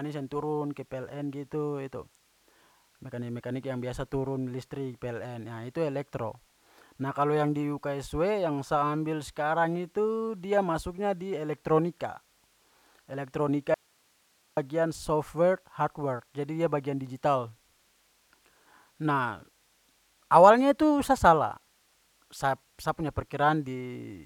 yang turun ke PLN gitu, itu. Mekanik-mekanik yang biasa turun listrik pln, nah, itu elektro. Nah, kalau yang di UKSW yang sa ambil sekarang itu dia masuknya di elektronika, elektronika bagian softwork hardwork, jadi dia bagian digital. Nah, awalnya tu sa salah. Sa punya perkiraan di